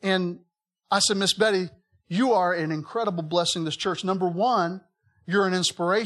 and I said, Miss Betty, you are an incredible blessing to this church. Number one, you're an inspiration